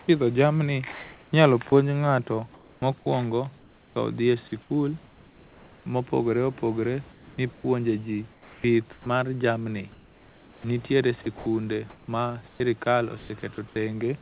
pidho jamni inyalo puonj ng'ato mokuongo ka odhi e sikul mopogore opogore mipuonje ji pith m ar jamni. Nitiere sikunde ma sirikalm oseketo tenge